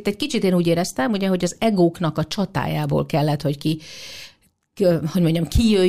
egy kicsit én úgy éreztem, ugye, hogy az egóknak a csatájából kellett, hogy ki hogy mondjam, kijöjjön